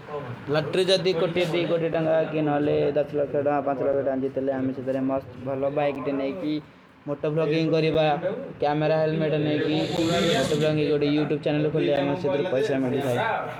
ଲଟ୍ରୀ ଜଦୀ କୋଟୀ ଦୀ, କୋଟୀ ଢଂଗା କିନ ଅଲେ ଲୋଗ ଢଂଗୀ ତେ ଲେ, ହମେଂ ସେତରେ ମସ୍ତ ଭଲୋ ବାଈକ ଦେନେ କୀ। ମୋଟୋ ଫ୍ଲୋଗିଂଗ କରୀ ବାଯା, କାମେରା ହେଲ୍ମେଟ ଦେନେ କୀ, ମୋଟୋ ଫ୍ଲୋଗିଂଗ କରୀ ବାଯା, କାମେରା ହେଲ୍ମେଟ ଦେନେ କୀ।